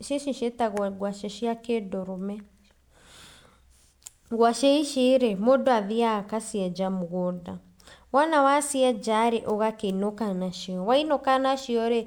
ici ciĩtagwo ngwacĩ cia kĩndũrũme. Gwacĩ ici-rĩ mũndũ athiaga agacienja mũgũnda. Wona wacienja-rĩ ũgakĩinũka nacio. Wainũka nacio-rĩ,